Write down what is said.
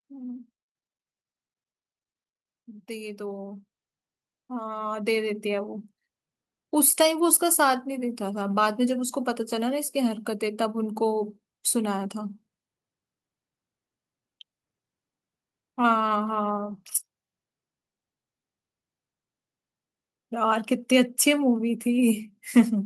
हम्म, दे दो हाँ दे देती है वो उस टाइम वो उसका साथ नहीं देता था बाद में जब उसको पता चला ना इसकी हरकतें तब उनको सुनाया था हाँ हाँ यार कितनी अच्छी मूवी थी